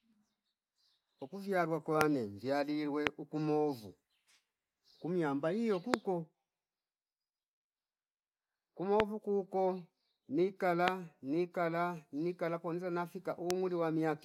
uku vyalwa kwane viwaliwe uku muvu kumuyamba iyo kuko kumwovu kuko mikala nikala- nikala kwanza nafika umli wa miaki